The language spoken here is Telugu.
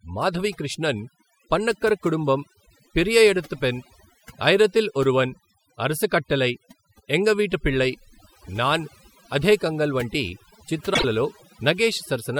మాధవి కృష్ణన్, పన్నకర కుడుంబమ్, పెరియ ఎడతు పెన్, ఆయిరతిల్ ఒరువన్, అరస కట్టలై, ఎంగ వీట్టు పిళ్ళై, నాన్, అధే కంగల్ వంటి చిత్రాలలో నగేష్ సరసన